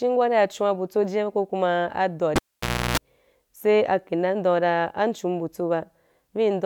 achin wa ría chua butso jía ba ko kuma ado wa sai a kinda dam’u dan am mchun butso ba sai dan yi